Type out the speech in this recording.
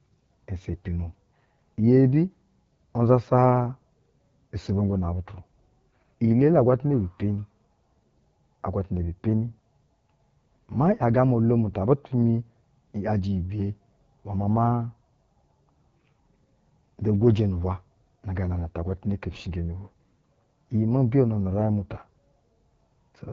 ensepi-uno o. Iyebi, nzasa isɛvwɛŋgwɛ nab utu o, iyi-elele agwata bu peni, agwatanan bi peni. Ma ‘yaga amɛ-olom ta butu mi ‘yajɛ iyi biye iwɛ maa ma nda ugwojɛ nu-ubwa nu gana na ta-agwatana kepishingeni bu, iyi mo mbiyonu nu uraiŋ mu ta. Nu gana